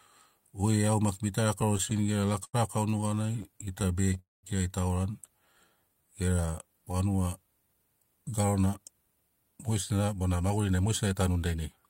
goi e au maki bita laka losini gera laka lakao nuganai gita bege kiragi tagorani gera vanuga garona mogesina bona maigesina e tanuni dainai